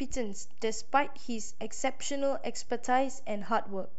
pittance despite his exceptional expertise and hard work